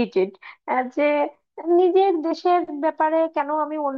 irritate যে নিজের দেশের ব্যাপারে কেন আমি অন্য